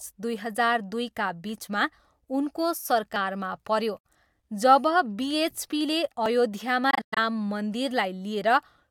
दुई हजार दुईका बिचमा उनको सरकारमा पऱ्यो जब बिएचपीले अयोध्यामा राम मन्दिरलाई लिएर